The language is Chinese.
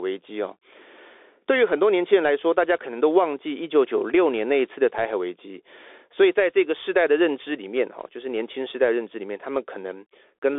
危机哦。对于很多年轻人来说，大家可能都忘记一九九六年那一次的台海危机，所以在这个世代的认知里面，哈，就是年轻世代认知里面，他们可能跟